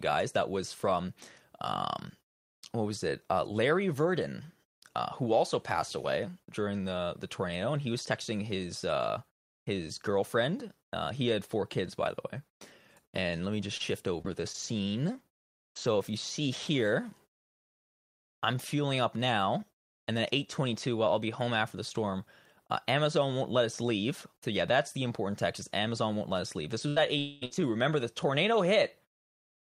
guys that was from um, what was it? Uh, Larry Virden, uh, who also passed away during the the tornado, and he was texting his uh, his girlfriend. Uh, he had four kids, by the way. And let me just shift over the scene. So if you see here, I'm fueling up now, and then at 8:22, well, I'll be home after the storm. Uh, Amazon won't let us leave. So yeah, that's the important text. Is Amazon won't let us leave. This was at 8:22. Remember, the tornado hit